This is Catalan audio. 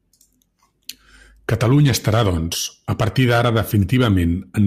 Catalunya estarà doncs a partir d'ara definitivament en